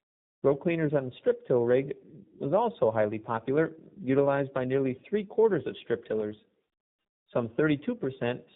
Row cleaners on the strip till rig was also highly popular, utilized by nearly three quarters of strip tillers. Some 32%